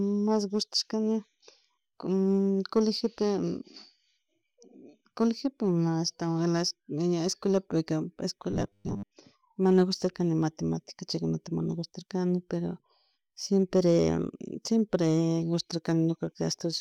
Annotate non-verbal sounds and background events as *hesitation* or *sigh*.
mas gustashkani colegiota colegiopi ashtawan *unintelligible* ña escuelapi esculapica mana gushtarkani matematica chaykunatamana gushtarkani pero siempre *hesitation* gushtarkani estudiso